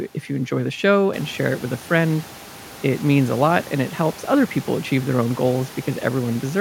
if you enjoy the show and share it with a friend. It means a lot and it helps other people achieve their own goals because everyone deserves